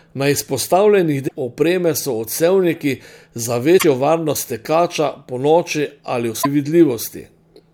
Na izpostavljenih opreme so odsevniki za večjo varnost tekača ponoči ali v vidljivosti.